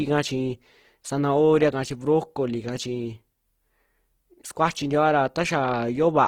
ika, chii sanahoria kachi brocolika, chi sukuachi ntiyora ta xaa yoo